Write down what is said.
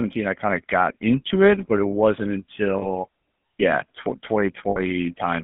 I kind of got into it, but it wasn't until, yeah, tw- 2020 timeframe